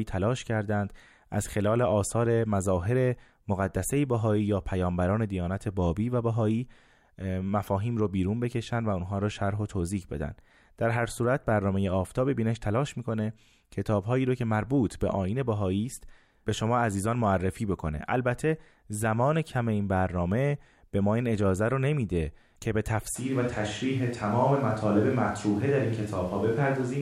تلاش کردند از خلال آثار مظاهر مقدسه بهایی یا پیامبران دیانت بابی و بهایی مفاهیم رو بیرون بکشن و اونها رو شرح و توضیح بدن در هر صورت برنامه آفتاب بینش تلاش میکنه کتابهایی رو که مربوط به آین بهایی است به شما عزیزان معرفی بکنه البته زمان کم این برنامه به ما این اجازه رو نمیده که به تفسیر و تشریح تمام مطالب مطروحه در این کتاب ها بپردازیم